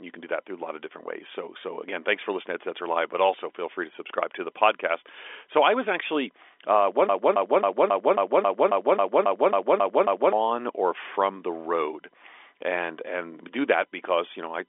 you can do that through a lot of different ways. So, so again, thanks for listening to Stetzer Live, but also feel free to subscribe to the podcast. So I was actually, uh, one on or from the road and and do that because you know I